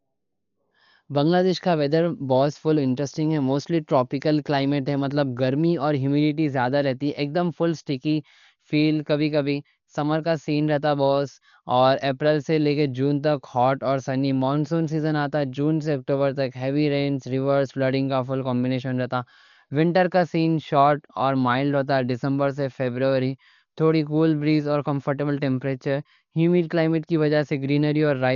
بنگلہ دیش کا ویڈر بہت فل انٹرسٹنگ ہے، موسلی ٹراپیکل کلائمیٹ ہے۔ مطلب گرمی اور ہیومیڈیٹی زیادہ رہتا، ایک دم فل سٹیکی فیل، پھر کبھی کبھی سمر کا سین رہتا۔ اپریل سے لے کے جون تک ہاٹ اور سنی رہتا، مانسون سیزن جون سے اکتوبر تک آتا۔ جون سے اکتوبر تک ہیوی رینز، ریور فلڈنگ کا فل کمبینیشن رہتا، ونٹر کا سین شارٹ اور مائلڈ ہوتا۔ دسمبر سے فیبروری تھوڑی کول بریز اور کمفرٹیبل ٹیمپریچر رہتا۔ ہومیڈ کلائمیٹ کی وجہ سے گرینری اور